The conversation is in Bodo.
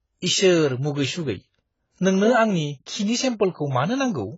इसोर मुगै-सुगै। नोंनो आंनि खिनि सेमपोलखौ मानो नांगौ?